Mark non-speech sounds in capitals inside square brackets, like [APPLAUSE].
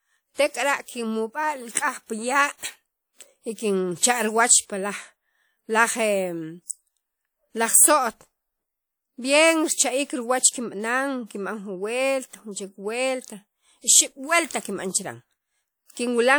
tek'ara' kinmub'a' li k'aj pi ya' y kincha riwach pi laj laj [HESITATION] laj so't bien cha'iik riwach kinb'anan kinb'an ju wultaj jun chek welta ixeb' wuelta kinb'an chiran kinwilan